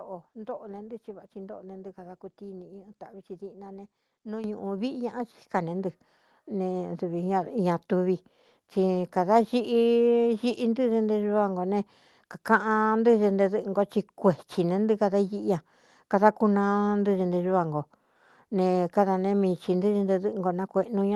ntóꞌo ntōꞌo ne ntɨ́ tsí vatsi ntóꞌo ne ntɨ kada kutíniꞌn tāꞌví tsi diꞌna ne nú ñūꞌu viꞌi ñaꞌa íka ne ntɨ ne dɨvi ñña tuvi tsi kādā ñiꞌi ñiꞌi ntɨ́ dɨ nte ñúva ngō ne kākaꞌan ntɨ́ ñɨ nte dɨ́ꞌɨ ngo ti kuethsī ne ntɨɨ kada iꞌí ña kada kunaa ntɨ́ñɨ nte ñúva ngo ne káda ne mii tsi ntɨ́ɨ nte dɨ́ꞌɨ ngo nakueꞌnu ñá